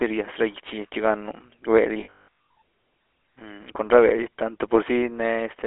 riaz ra gytx gy txi gánu’ ra beld gy, cun ra beld gy tanto por zy n’ee